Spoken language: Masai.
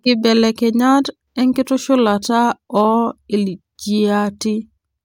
inkibelekenyat enkitushulata ,oo ijiati .